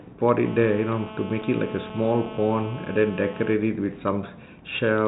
pour it there you know to make it like a small pond and then decorate it with some shells